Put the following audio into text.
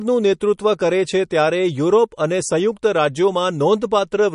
નેતૃત્વ કરે છે ત્યારે યુરોપ અને સંયુક્ત રાજ્યોમાં નોંધપાત્ર